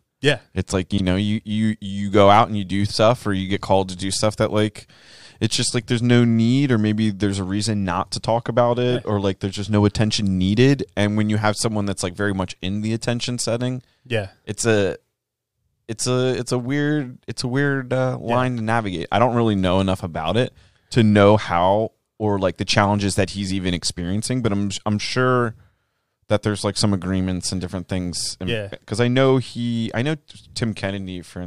Yeah. It's like, you know, you you you go out and you do stuff or you get called to do stuff that like it's just like there's no need or maybe there's a reason not to talk about it or like there's just no attention needed and when you have someone that's like very much in the attention setting, yeah. It's a it's a it's a weird it's a weird uh, line yeah. to navigate. I don't really know enough about it to know how or like the challenges that he's even experiencing, but I'm I'm sure that there's like some agreements and different things. And yeah. Because I know he, I know Tim Kennedy, for